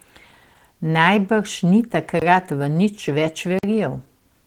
Najbrž ni takrat v nič več verjel.